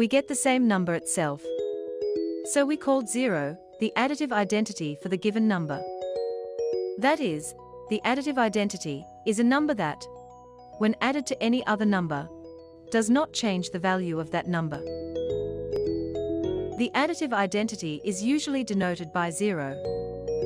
we get the same number itself. So we called 0 the additive identity for the given number. That is, the additive identity is a number that, when added to any other number, does not change the value of that number. The additive identity is usually denoted by 0.